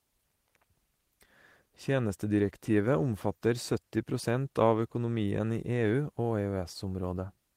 - Tjenestedirektivet omfatter 70 prosent av økonomien i EU og EØS-området.